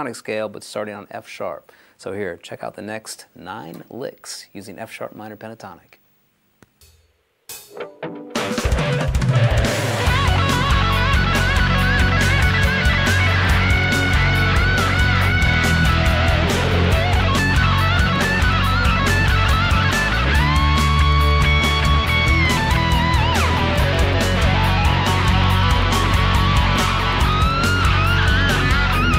scale, but starting on F sharp. So here, check out the next nine licks using F sharp minor pentatonic.